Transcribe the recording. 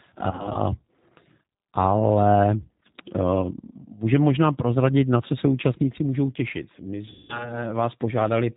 A, ale eh, Můžeme možná prozradit, na co se účastníci můžou těšit. My jsme vás požádali